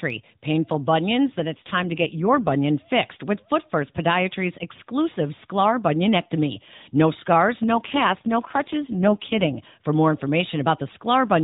Painful bunions? Then it's time to get your bunion fixed with Foot First Podiatry's exclusive Sklar Bunionectomy. No scars, no casts, no crutches, no kidding. For more information about the Sklar